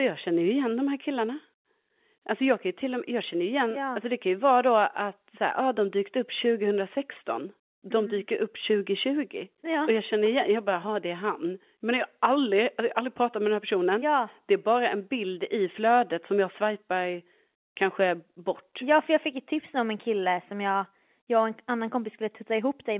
jag känner ju igen de här killarna. Alltså jag kan ju till och med, jag känner ju igen, ja. alltså det kan ju vara då att så här, ah, de dykte upp 2016, de mm. dyker upp 2020. Ja. Och jag känner igen, jag bara, ha det är han. Men jag har aldrig, alltså aldrig pratat med den här personen, ja. det är bara en bild i flödet som jag swipar kanske bort. Ja, för jag fick ett tips om en kille som jag, jag och en annan kompis skulle tutta ihop dig